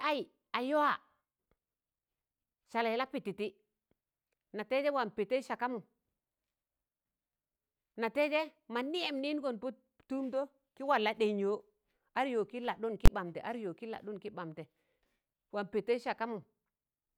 ai a ywaa salẹi lapititi natẹijẹ wa petọ sakamụm natẹijẹ ma niyẹ niṇọn pọ tụmdọ ki wa laɗẹn yọ ad yọ ki ladụn ki ḅamḍẹ ad yọ ki ladụn ki ɓ̣amḍẹ waa pẹtẹi sakamụm